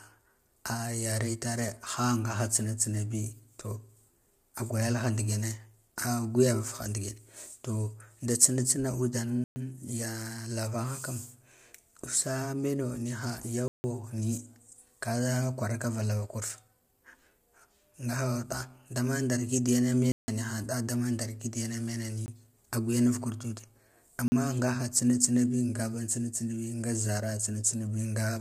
yare tare ha ngaha tsinati, inabi laa gwagalha nɗiken ai a guya vuuha ndi ken to da tsina tsina udan ya lavak a kam usa meno niha yawwoni ka kwar a kava lava kurfula ngahan dah daman darki diyene mena niha a daman darki menani a guyanuf kur duud amma ngaha tsina tsinabi ngahan tsinatsinabi nga zara tsina tsinabi